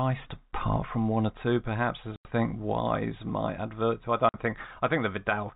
priced apart from one or two, perhaps, as think Wyse might advert to. I don't think. I think the Vidal